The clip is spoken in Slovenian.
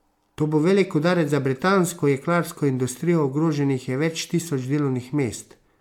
To bo velik udarec za britansko jeklarsko industrijo, ogroženih je več tisoč delovnih mest.